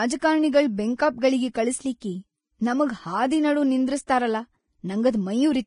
ರಾಜಕಾರ್ಣಿಗಳ್‌ ಬೆಂಕಾಪ್‌ಗಳಿಗಿ ಕಳಸ್ಲಿಕ್ಕಿ ನಮಗ್ ಹಾದಿನಡು ನಿಂದ್ರಸ್ತಾರಲಾ ನಂಗದ್ ಮೈಯುರಿತದ.